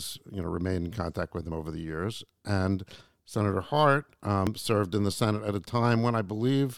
you know remained in contact with him over the years. And Senator Hart um, served in the Senate at a time when I believe